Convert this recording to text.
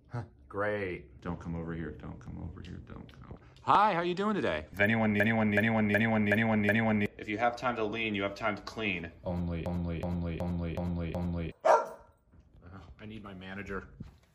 Huh, great. Don't come over here. Don't come over here. Don't come. Hi, how are you doing today? If anyone needs if you have time to lean, you have time to clean. Only I need my manager.